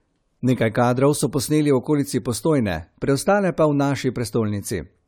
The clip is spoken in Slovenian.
Nekaj kadrov so posneli v okolici Postojne, preostale pa v naši prestolnici.